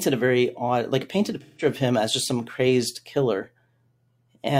a very odd, like painted a of him as just some crazed killer. And